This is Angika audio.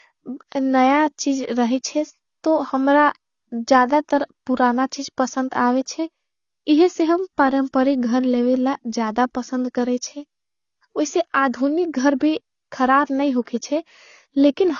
नया चीज रही छे तो हमरा ज़्यादा तर पुराना चीज। पसंद आवे छे इसे से हम परंपरी घर लेविला ज़्यादा पसंद। करे छे उईसे आधुनिक घर भी खराब नहीं होके छे। लेकिन